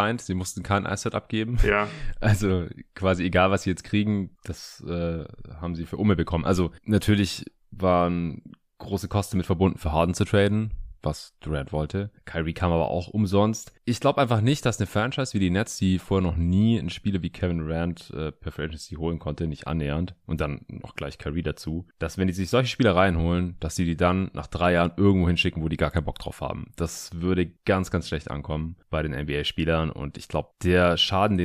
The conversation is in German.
sie mussten kein Asset abgeben. Ja. Also quasi egal, was sie jetzt kriegen, das äh, haben sie für Umme bekommen. Also natürlich waren große Kosten mit verbunden, für Harden zu traden was Durant wollte. Kyrie kam aber auch umsonst. Ich glaube einfach nicht, dass eine Franchise wie die Nets, die vorher noch nie in Spiele wie Kevin Durant äh, per Free Agency holen konnte, nicht annähernd und dann noch gleich Kyrie dazu, dass wenn die sich solche Spieler reinholen, dass sie die dann nach drei Jahren irgendwo hinschicken, wo die gar keinen Bock drauf haben. Das würde ganz, ganz schlecht ankommen bei den NBA-Spielern und ich glaube, der Schaden, den